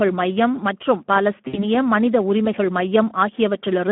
மையம் மற்றும் பாலஸ்தீனிய மனித உரிமைகள் மையம் ஆகியவற்றிலிருந்து